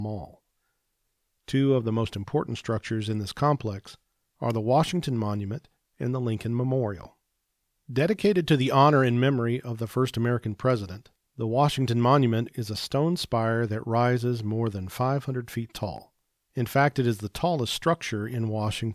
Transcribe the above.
Mall. Two of the most important structures in this complex are the Washington Monument and the Lincoln Memorial. Dedicated to the honor and memory of the first American president, the Washington Monument is a stone spire that rises more than 500 feet tall. In fact, it is the tallest structure in Washington,